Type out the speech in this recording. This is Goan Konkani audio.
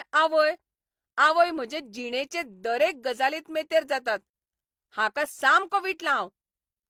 आवय, आवय म्हजे जिणेचे दरेक गजालींत मेतेर जातात, हाका सामको वीटला हांव.